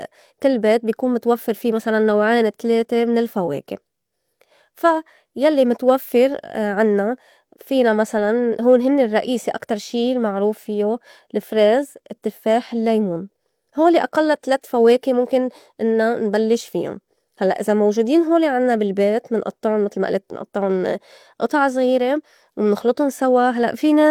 كل بيت بيكون متوفّر في مسلاً نوعين تلاتة من الفواكة فا يلّي متوفّر عنّا فينا مسلاً هول هنّي الرّئيسي أكتر شي المعروف فيو الفريز، التفّاح، اللّيمون، هولي أقل تلات فواكة مُمكن إنّا نبلّش فيُن هلّأ إذا موجودين هولي عنّا بالبيت منئطّعُن متل ما ألت منئطّعُن أطع زغيرة منخلُطُن سوا هلّأ في ناس